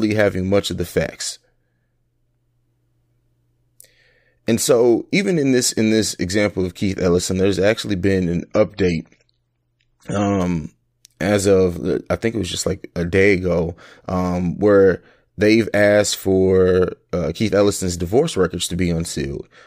having much of the facts. And so even in this in this example of Keith Ellison, there's actually been an update um as of I think it was just like a day ago, um, where they've asked for uh, Keith Ellison's divorce records to be unsealed.